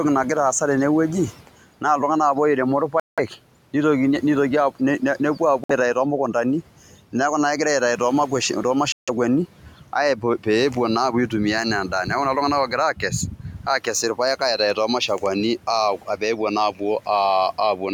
nagira aasa tene wueji naa iltung'anak apa oiremo irpaek nitokini nitoki nepuo aapou aitayu too mukundani, neeku naa egirai atayu too mashakwani aapuo pee epuo naa aitumia enaa endaa. Neeku naa iltung'anak ogira aakes, aakes irpaek aitayu too mashakwani pee epuo naa apuo